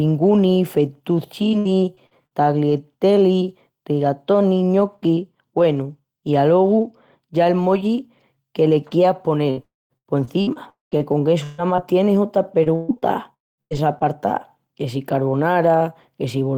linguini, fetuccini, tagliatelle, rigatoni, ñoqui,... Güenu, i alogu ya el moji que le quiás ponel porcima, que con essu namás tienis otra pergunta desapartá, que si carbonara, que si